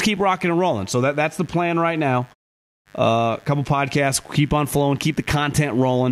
keep rocking and rolling. So that that's the plan right now. A uh, couple podcasts, keep on flowing, keep the content rolling.